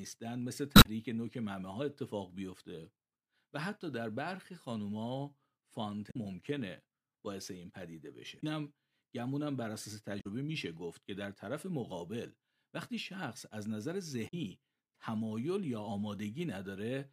نیستن مثل تحریک نوک ممه ها اتفاق بیفته و حتی در برخی خانوما فانتزی ممکنه باعث این پدیده بشه اینم گمونم بر اساس تجربه میشه گفت که در طرف مقابل وقتی شخص از نظر ذهنی تمایل یا آمادگی نداره